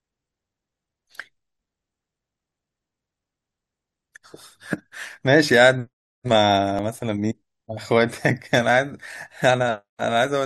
ماشي قاعد مع مثلا مين مع اخواتك انا عايز انا انا عايز اقول